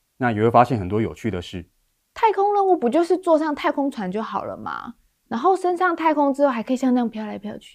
那也会发现很多有趣的事。太空任务不就是坐上太空船就好了吗？然后升上太空之后，还可以像那样飘来飘去。